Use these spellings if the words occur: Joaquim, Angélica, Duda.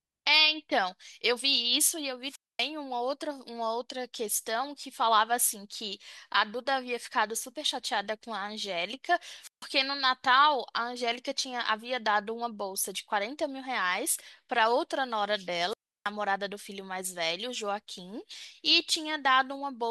É, então, eu vi isso e eu vi uma outra, uma outra questão que falava assim que a Duda havia ficado super chateada com a Angélica, porque no Natal a Angélica tinha, havia dado uma bolsa de 40 mil reais para outra nora dela, namorada do filho mais velho, Joaquim, e tinha dado uma bolsa